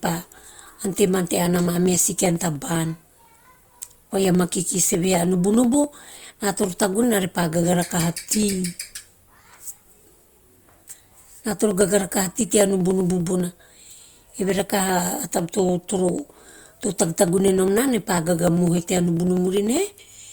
pa ante mana tea ann a memaha si kaen taba`an vai ama kikis evehe a nubunubu ena toro tagune ena re pa paga rakaha tea, ena toro gaga rakaha tea nubunubu bona, eve rakaha taba to- to toro to tatagune nom na ena repa gaga momehu e tea nubunubu murine